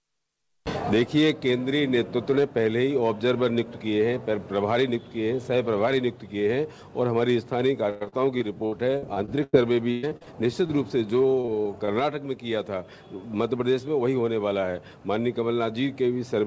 देखिए केंद्रीय नेतृत्व ने पहले ही ऑब्जर्वर नियुक्त किए हैं प्रभारी नियुक्त किए हैं सह प्रभारी नियुक्त किए हैं और हमारी स्थानीय कार्यकर्ताओं की रिपोर्ट है आंतरिक सर्वे भी है निश्चित रूप से जो कर्नाटक में किया था मध्य प्रदेश में वही होने वाला है माननीय कमलनाथ जी के भी सर्वे